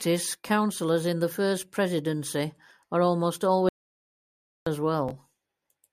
practice, counselors in the First Presidency are almost always as well.